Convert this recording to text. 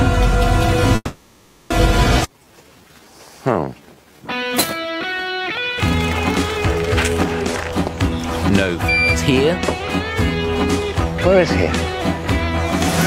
Oh. No. It's here. Where is here?